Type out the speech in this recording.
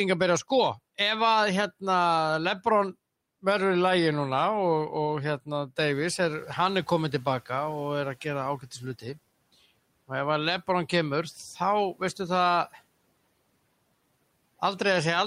byrja sko ef að hérna Lebron verður í lægi núna og, og hérna Davis, er, hann er komið tilbaka og er að gera ákveðtisluti og ef að Lebron kemur þá veistu það aldrei að segja